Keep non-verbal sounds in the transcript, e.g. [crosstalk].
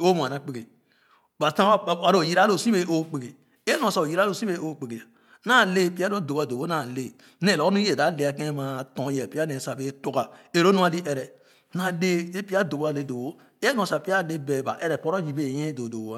o muɛ naa kpugi e anua sa o yora a loo sii bee o kpugi naa le pya [noise] lo dogo a doo wo naale nee lorgor nu obee da le a kèn ama a tɔn ye pya nee sa bee torga eloo nu alo ɛrɛ naa le a pya dogo a doo wo e a nua sa pya ale baɛ ba ɛrɛ poro zii benyiè doo doo woa